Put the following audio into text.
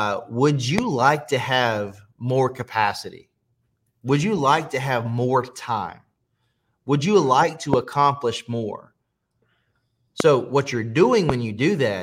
uh, would you like to have more capacity? Would you like to have more time? Would you like to accomplish more? So, what you're doing when you do that,